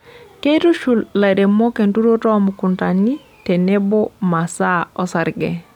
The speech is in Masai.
Keitushul lairemok enturoto oo mukuntani tenebo masaa osarge.